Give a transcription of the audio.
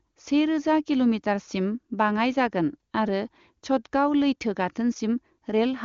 सेरोजा किल'मिटारसिम बाङाइ जागोन आरो चटगाव लैथो गाथोनसिम रेल